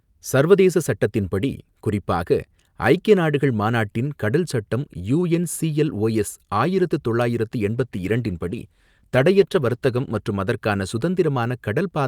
சர்வதேச சட்டத்தின்படி, குறிப்பாக, ஐக்கிய நாடுகள் மாநாட்டின் கடல் சட்டம் யுஎன்சிஎல்ஓஎஸ் ஆயிரத்து தொள்ளாயிரத்து எண்பத்து இரண்டின்படி, தடையற்ற வர்த்தகம் மற்றும் அதற்கான சுதந்திரமான கடல்